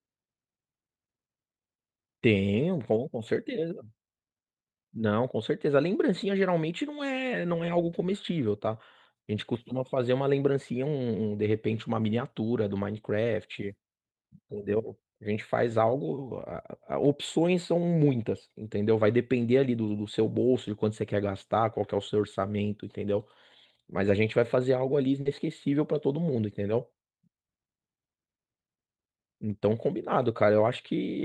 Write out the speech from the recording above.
tem, com, com certeza. Não, com certeza. A lembrancinha geralmente não é, não é algo comestível, tá? A gente costuma fazer uma lembrancinha, um, um, de repente uma miniatura do Minecraft, entendeu? A gente faz algo, a- a- opções são muitas, entendeu? Vai depender ali do, do seu bolso, de quanto você quer gastar, qual que é o seu orçamento, entendeu? Mas a gente vai fazer algo ali inesquecível pra todo mundo, entendeu? Então, combinado, cara. Eu acho que